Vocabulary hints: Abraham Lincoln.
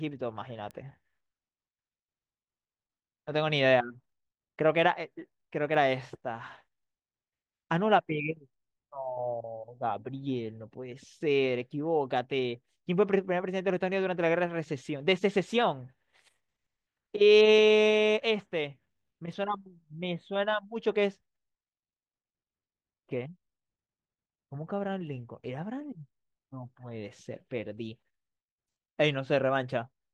Egipto, imagínate. No tengo ni idea. Creo que era, eh, creo que era esta. Ah, no la pegué. No, Gabriel, no puede ser, equivócate. ¿Quién fue el pre- primer presidente de los Estados Unidos durante la guerra de recesión? De secesión. Eh, este. Me suena, me suena mucho que es. ¿Qué? ¿Cómo que Abraham Lincoln? ¿Era Abraham Lincoln? No puede ser, perdí. Ey, no sé, revancha.